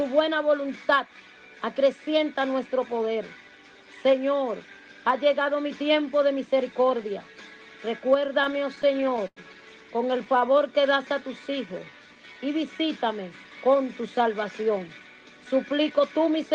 buena voluntad, acrecienta nuestro poder. Señor, ha llegado mi tiempo de misericordia. Recuérdame, oh Señor, con el favor que das a tus hijos y visítame con tu salvación. Suplico tu